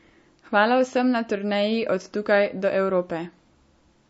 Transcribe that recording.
Hvala vsem na turneji od tukaj do Evrope.